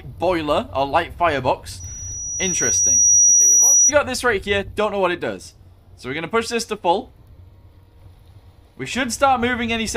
boiler or light firebox. Interesting. Okay, we've also got this right here. Don't know what it does. So we're going to push this to full. We should start moving any